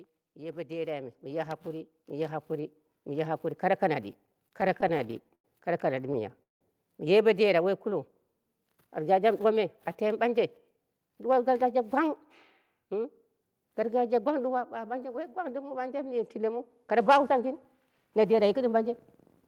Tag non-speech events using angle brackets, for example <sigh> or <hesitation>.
mɨye boderi me mɨye hakuri, mɨye hakuri kare kanaɗi kare kanaɗi kare kanaɗi miya mɨye bo dera woi kuliu aljaja mɨ ɗuwa me a tai mɨ ɓanje mɨ duwa aljaja gwang <hesitation> gargajiya gwang ɗuwa ba ɓanje woi gwang ɗɨmɨu banje mɨ tile mu koro bo haushangin na dera yiki ɗɨm ɓanje